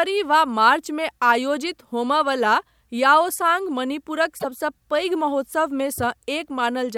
वा मार्च मे आयोजित होमय वला याओसांग मणिपुरक सबसँ पैघ महोत्सवमे सँ एक मानल